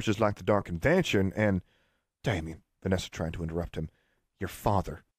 like the Dark Insurrection and. Damien, Vanessa tried to interrupt him. Your father,